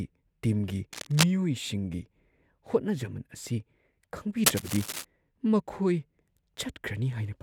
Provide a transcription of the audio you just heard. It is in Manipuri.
ꯇꯤꯝꯒꯤ ꯃꯤꯑꯣꯏꯁꯤꯡꯒꯤ ꯍꯣꯠꯅꯖꯃꯟ ꯑꯁꯤ ꯈꯪꯕꯤꯗ꯭ꯔꯕꯗꯤ ꯃꯈꯣꯏ ꯆꯠꯈ꯭ꯔꯅꯤ ꯍꯥꯏꯅ